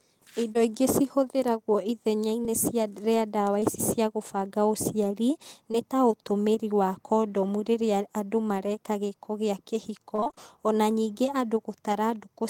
Indo ingĩ cihũthĩragwo ithenya-inĩ cia rĩa ndawa ici cia gũbanga ũciari, nĩ ta ũtũmĩri wa kondomu rĩrĩa andũ mareka gĩko gĩa kĩhiko, ona ningĩ andũ gũtara ndukũ